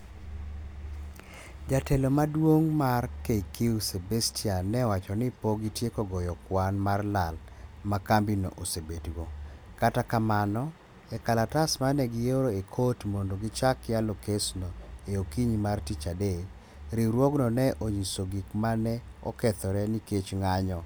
Jatelo maduong' mar KQ Sebastian ne owacho ni pok gitieko goyo kwan mar lal ma kambi no osebet go, kata kamano, e klatas mane gi oro e kot mondo gichak yalo kes no e okinyi mar tich adek, riwruogno ne onyiso gik ma ne okethore ni kech ng'anyo